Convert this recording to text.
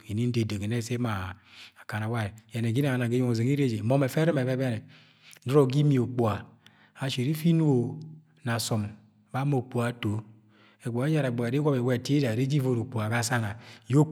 nni ndedengi nnẹ se emo akana warẹ. Yẹnẹ ginang eyeng ọzẹng yẹ ire je mọ. nm ẹfẹ ẹrɨrɨm ẹbẹbẹnẹ. Nọrọ ga imi ukpuga, ashi iri ifi inugo na bẹ ama ukpuga ata. E̱gbẹghẹ ejara ẹgbẹghe iri iwọbo iwa ẹtida iri iji ivoko ukpuga sana yẹ ukpuga